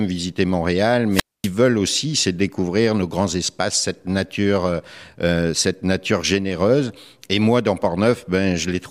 visiter Montréal, veulent aussi, c'est découvrir nos grands espaces, cette nature, euh, euh, cette nature généreuse. Et moi, dans Portneuf, ben, je l'ai